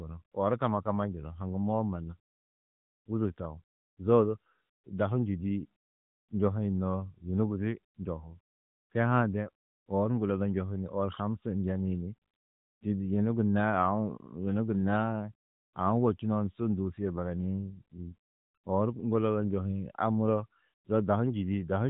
gunú oor kamakama njunú haŋumoó mannu wûdur taũ zo odu dahu njîdi, njohĩ noo yunu gudi njohú. Kehe-ã de oor ŋgulolo njohi ni oor ham su njeni ni didi yunu gunna aũ yunu gunna aũ wečunoo ni su ndûusie baraniĩ, oor ŋgulolo njohĩ, a muro zo dahu njîdi, dahu